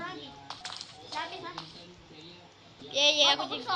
Dah habis lah. Ya, ya, aku cek.